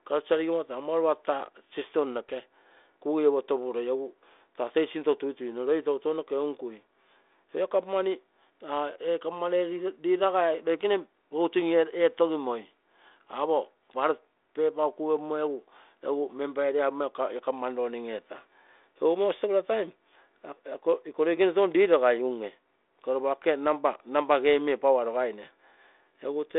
taa mauta system noke kuguie uotopuroi egu taa toi sinto tuituine loi tounoke ge unkui. Ee government ere leader gai loikene voting etosimoi apo ballot paper uu kuge upumo egu membergai riaipuma la government roning eeta. Egu most of the time iko loikene touno leadergai iko lopa nambai power roguine egu